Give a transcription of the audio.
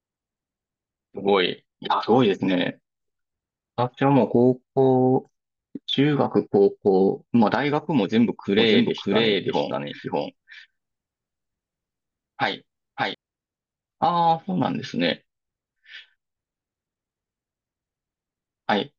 すごい。いや、すごいですね。私はもう高校、中学、高校、まあ大学も全部クレーでしたね、基本。はい。ああ、そうなんですね。はい。